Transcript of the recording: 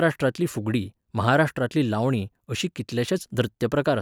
महाराष्ट्रांतली फुगडी, महाराष्ट्रांतली लावणी अशी कितलेशेच नृत्य प्रकार आसात.